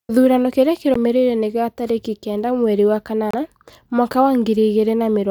Gĩthurano kĩrĩa kĩrũmĩrĩire nĩ kĩa tarĩki kenda mweri wa kanana, mwaka wa ngiri igĩrĩ na